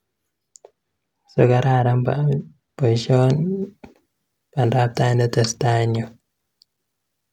kokararan boisioni ana bandaptaa netesetai en yuu